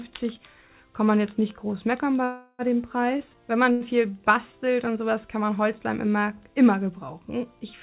kann man jetzt nicht groß meckern bei dem Preis. Wenn man viel bastelt und sowas, kann man Holzleim immer, immer gebrauchen. Ich